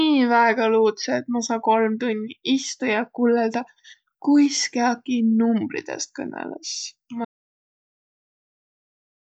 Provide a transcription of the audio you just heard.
nii väega luutsõ, et ma saa kolm tunni istuq ja kullõldaq, kuis kiäkiq numbridõst kõnõlõs. Ma